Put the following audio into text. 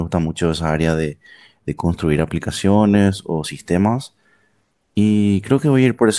gusta mucho esa área de, de construir aplicaciones o sistemas. Y creo que voy a ir por ese